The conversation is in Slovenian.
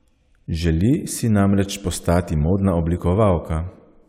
Želi si namreč postati modna oblikovalka.